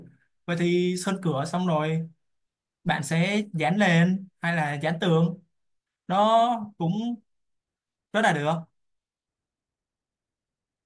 vậy thì sơn cửa xong rồi bạn sẽ dán lên hay là dán tường nó cũng rất là được